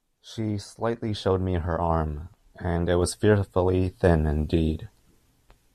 She slightly showed me her arm, and it was fearfully thin indeed.